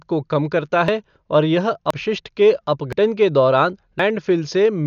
को कम करता है और यह अपशिष्ट के अपघटन के दौरान लैंडफ़िल से